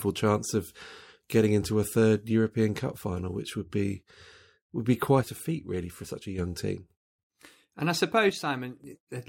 chance of getting into a third European Cup final, which would be would be quite a feat, really, for such a young team. And I suppose Simon,